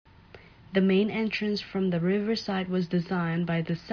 The main entrance from the riverside was designed by the